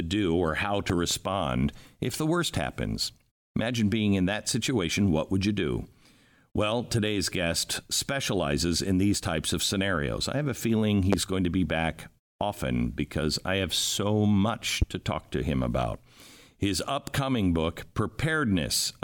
do or how to respond if the worst happens? Imagine being in that situation, what would you do? Well, today's guest specializes in these types of scenarios. I have a feeling he's going to be back often because I have so much to talk to him about his upcoming book, Preparedness